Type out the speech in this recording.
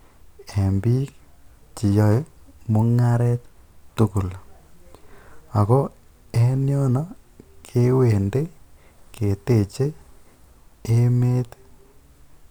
en biik cheyoe mungaret tukul, ak ko en yono kewendi keteche emet